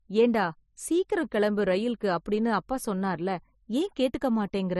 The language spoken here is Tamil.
ஏன்டா சீக்கிரம் கிளம்பு இரயில்க்கு அப்படினு அப்பா சொன்னார்ல ஏன் கேட்டுக்க மாட்டேங்கற‌